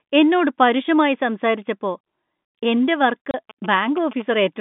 എന്നോട് പരുഷമായി സംസാരിച്ചപ്പോ എന്‍റെ വർക് ബാങ്ക് ഓഫീസർ ഏറ്റെടുത്തു.